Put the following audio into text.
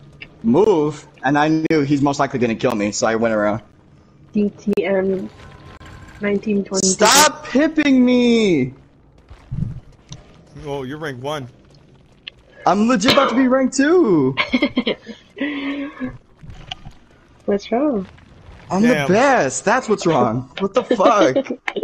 move, and I knew he's most likely gonna kill me, so I went around. DTM, nineteen twenty. Stop pipping me! Oh, you're rank one. I'm legit about to be rank two. What's wrong? I'm the best. That's what's wrong. What the fuck?